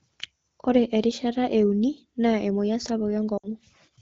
Ore erishata euni naa emoyian sapuk enkongu.